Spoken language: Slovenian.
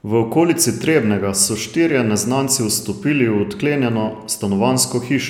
V okolici Trebnjega so štirje neznanci vstopili v odklenjeno stanovanjsko hišo.